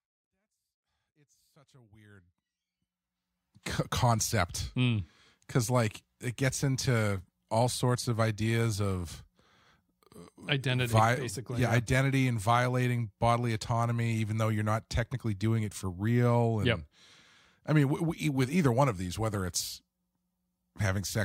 that's it's such a weird c- concept because mm. like it gets into all sorts of ideas of uh, identity vi- basically yeah, yeah, identity and violating bodily autonomy even though you're not technically doing it for real and yep. I mean, with either one of these, whether it's having sex